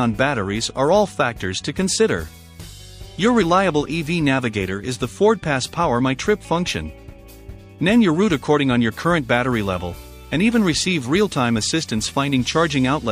batteries are all factors to consider. Your reliable EV navigator is the Ford Pass Power My Trip function. Nan your route according on your current battery level, and even receive real-time assistance finding charging outlets